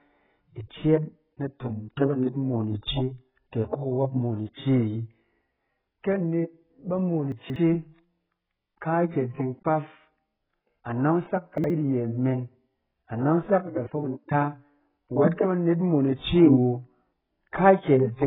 icɛɛt naton ke banet moon ice, kɛ ki kuwɔp moon ice ayi. Ke anet ba moon ice, kaakyɛ tseng kpaf, anɔng sak kayit iyɛ men, anɔng sak da fok nta. Wɛk ke banet moon ice wo, kaakyɛ da tseng